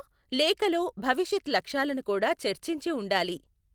లేఖలో భవిష్యత్ లక్ష్యాలను కూడా చర్చించి ఉండాలి.